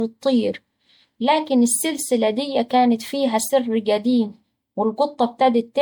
وتطير. لكن السلسلة دية كانت فيها سر قديم والقطة ابتدت